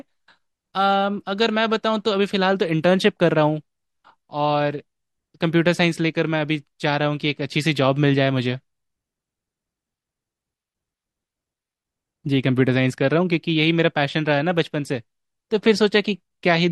अम, अगर मैं बताऊँ तो अभी फ़िलहाल तो इंटर्नशिप कर रहा हूँ और कंप्यूटर साइंस लेकर मैं अभी चाह रहा हूँ कि एक अच्छी सी जॉब मिल जाए मुझे जी कंप्यूटर साइंस कर रहा हूँ क्योंकि यही मेरा पैशन रहा है ना बचपन से तो फिर सोचा कि क्या ही